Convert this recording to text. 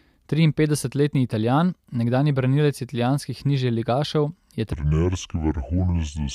Triinpetdesetletni Italijan, nekdanji branilec italijanskih nižjeligašev, je trenerski vrhunec